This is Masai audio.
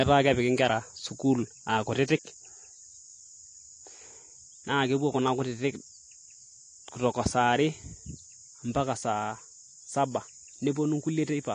etaa kepiki inkera sukul akutitik naa kepuo kuna kutitik kutoka saa are mpaka saa saba neponu nkulie teipa